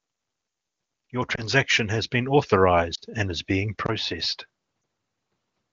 Your transaction has been authorized and is being processed.